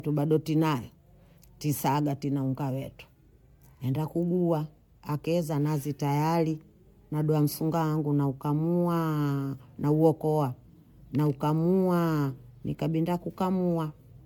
yetu bado tinayo, tisaga tina unga wetu, aenda kuguha, akeza nazi tayari, nadoha msunga wangu, naukamuaaa nauhokoa, naukamuaaa, nkabinda kukamua,